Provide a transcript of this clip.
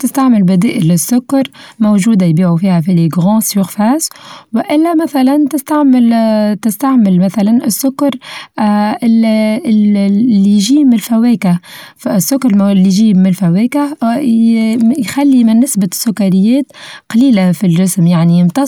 تستعمل بدائل للسكر موچودة يبيعوا فيها في الاجيونسيونفاز وإلا مثلا تستعمل آآ تستعمل مثلا السكر آآ ال-ال اللي يچي من الفواكه السكر اللي يچي من الفواكه يخلي من نسبة السكريات قليلة في الچسم يعني يمتصو